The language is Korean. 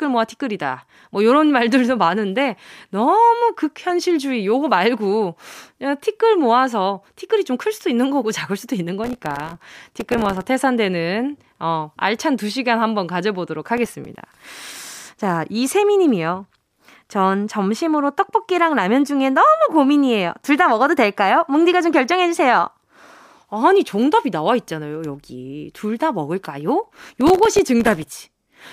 티끌모아 티끌이다. 뭐 요런 말들도 많은데 너무 극현실주의 요거 말고 티끌 모아서 티끌이 좀 클 수도 있는 거고 작을 수도 있는 거니까 티끌 모아서 태산되는 어 알찬 두시간 한번 가져 보도록 하겠습니다. 자, 이세미님이요. 전 점심으로 떡볶이랑 라면 중에 너무 고민이에요. 둘 다 먹어도 될까요? 뭉디가 좀 결정해주세요. 아니, 정답이 나와 있잖아요, 여기. 둘 다 먹을까요? 요것이 정답이지.